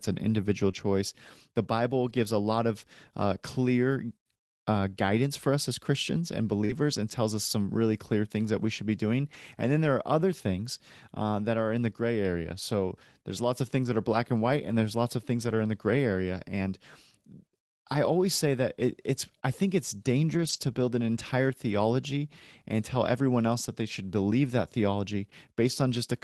an individual choice. The Bible gives a lot of uh, clear uh, guidance for us as Christians and believers and tells us some really clear things that we should be doing. And then there are other things uh, that are in the gray area. So there's lots of things that are black and white, and there's lots of things that are in the gray area. And I always say that it, it's I think it's dangerous to build an entire theology and tell everyone else that they should believe that theology based on just a